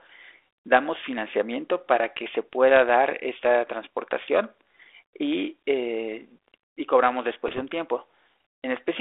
damos financiamiento para que se pueda dar esta transportación y, eh, y cobramos después de un tiempo. En